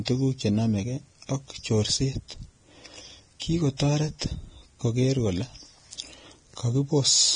tukuk chenomegei ak chorset kikotoret koker kole kakibos